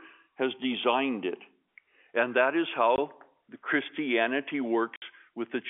has designed it. And that is how the Christianity works with the